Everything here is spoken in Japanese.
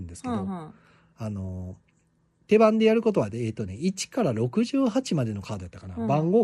んですけど、うんうん、あの、手番でやることは、えっ、ー、とね、1から68までのカードやったかな。うん、番号